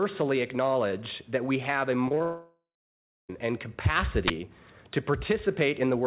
acknowledge that we have a moral and capacity to participate in the